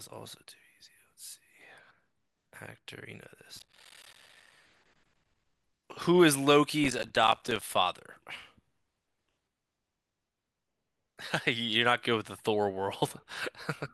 also too easy. Let's see. Actor, you know this. Who is Loki's adoptive father? You're not good with the Thor world.